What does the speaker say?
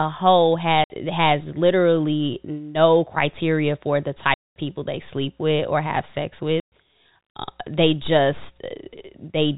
hoe has has literally no criteria for the types people they sleep with or have sex with. Uh, they just they